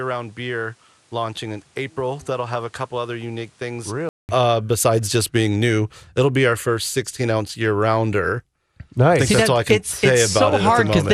round beer launching in April that'll have a couple other unique things. Really? Uh, besides just being new, it'll be our first 16 ounce year rounder. Nice. I think See, that's that, all I can it's, say it's about so it. It's so hard because they